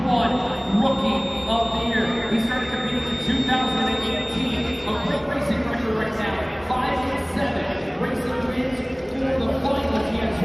Rookie of the Year. He started competing in 2018. A great racing record right now, five and seven. Racing wins